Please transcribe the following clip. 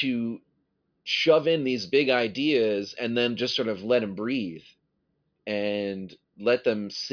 to shove in these big ideas and then just sort of let them breathe and let them sit